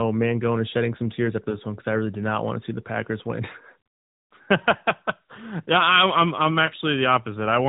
Mangone is shedding some tears after this one because I really do not want to see the Packers win. yeah, I, I'm I'm actually the opposite. I want